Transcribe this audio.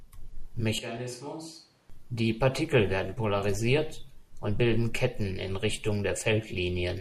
Mechanismus: die Partikel werden polarisiert und bilden Ketten in Richtung der Feldlinien.